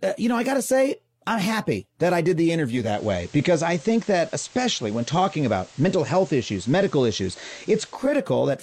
uh, you know, I got to say, I'm happy that I did the interview that way because I think that, especially when talking about mental health issues, medical issues, it's critical that